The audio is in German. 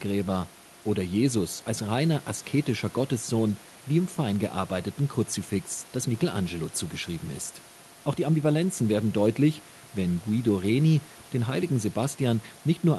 Aldegrever, oder Jesus als reiner asketischer Gottessohn, wie im fein gearbeiteten Kruzifix, das Michelangelo zugeschrieben ist. Auch die Ambivalenzen werden deutlich, wenn Guido Reni den heiligen Sebastian nicht nur